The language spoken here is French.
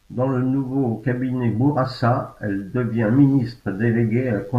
Dans le nouveau cabinet Bourassa elle devient ministre déléguée à la